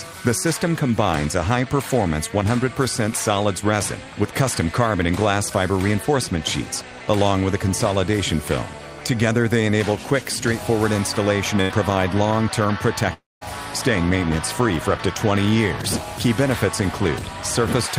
The system combines a high-performance 100% solids resin with custom carbon and glass fiber reinforcement sheets, along with a consolidation film. Together, they enable quick, straightforward installation and provide long-term protection, staying maintenance-free for up to 20 years. Key benefits include surface-tolerant